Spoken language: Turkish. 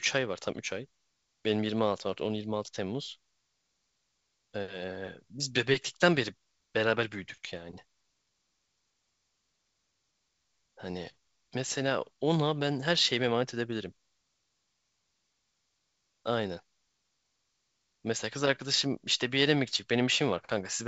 3 ay var tam 3 ay. Benim 26 Mart on yirmi altı Temmuz. E, biz bebeklikten beri beraber büyüdük yani. Hani mesela ona ben her şeyimi emanet edebilirim. Aynen. Mesela kız arkadaşım işte bir yere mi gidecek benim işim var kanka siz